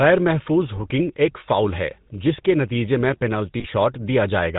غیر محفوظ ہکنگ ایک فاؤل ہے جس کے نتیجے میں پنالٹی شاٹ دیا جائے